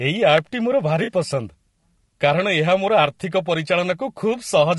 ଏହି ଆପ୍‌ଟି ମୋର ଭାରି ପସନ୍ଦ, କାରଣ ଏହା ମୋର ଆର୍ଥିକ ପରିଚାଳନାକୁ ଖୁବ୍ ସହଜ